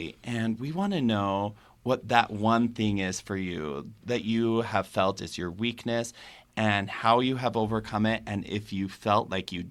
And we want to know what that one thing is for you that you have felt is your weakness and how you have overcome it. And if you felt like you